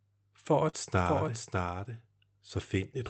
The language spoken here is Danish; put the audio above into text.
For at starte, så find et